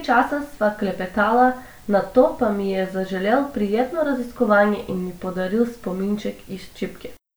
časa sva klepetala, nato pa mi je zaželel prijetno raziskovanje in mi podaril spominček iz čipke.